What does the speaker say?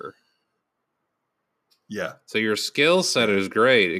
Yeah. So your skill set is great,